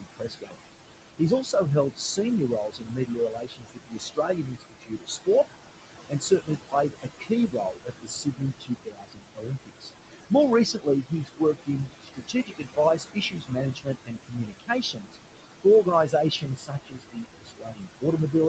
Press Gallery. He's also held senior roles in media relations with the Australian Institute of Sport and certainly played a key role at the Sydney 2000 Olympics. More recently, he's worked in strategic advice, issues management, and communications for organisations such as the Australian Automobile